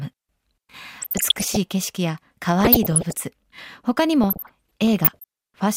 ム美しい景色や可愛い動物他にも映画ファッ